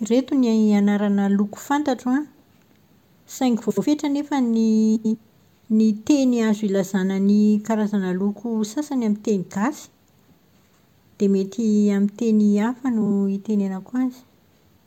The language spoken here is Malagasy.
Ireto ny anarana loko fantatro saingy foafetra nefa ny ny teny azo ilazàna karazana loko saany amin'ny teny gasy dia mety amin'ny teny hafa no itenenako azy.